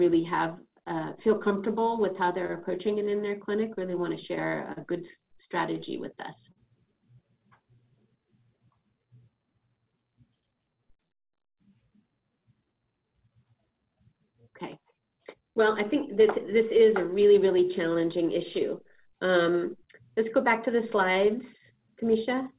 really have uh, feel comfortable with how they're approaching it in their clinic? Really want to share a good strategy with us? Okay. Well, I think that this is a really, really challenging issue. Um, let's go back to the slides, Kamisha.